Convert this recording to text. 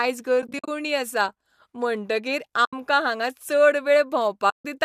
आयज गर्दी उणी आसा, म्हणटकीर आमकां हांगा चड वेळ भोंवपाक दिता